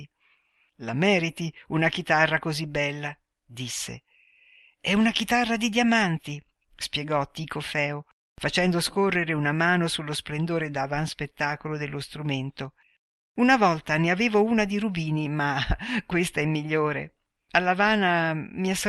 La meriti una chitarra così bella, disse. È una chitarra di diamanti, spiegò Tico Feo, facendo scorrere una mano sullo splendore da avanspettacolo dello strumento. Una volta ne avevo una di Rubini, ma questa è migliore. A Lavana mia